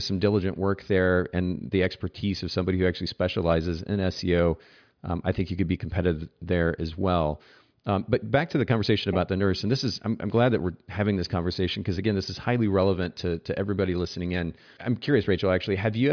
some diligent work there and the expertise of somebody who actually specializes in SEO, um, I think you could be competitive there as well. Um, but back to the conversation about the nurse, and this is, I'm, I'm glad that we're having this conversation because, again, this is highly relevant to, to everybody listening in. I'm curious, Rachel, actually, have you